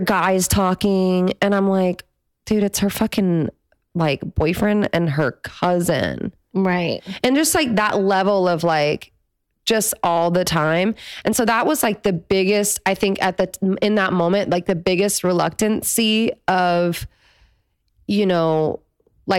guys talking. And I'm like, dude, it's her fucking like boyfriend and her cousin. Right. And just like that level of like just all the time. And so that was like the biggest I think at the in that moment like the biggest reluctancy of you know like